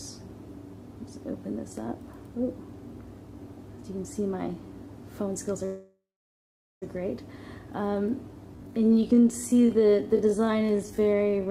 Let's open this up. Ooh. As you can see, my phone skills are great. Um, and you can see that the design is very